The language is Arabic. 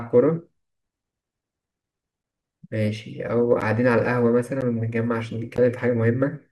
كورة ماشي أو قاعدين على القهوة مثلا وبنتجمع عشان نتكلم في حاجة مهمة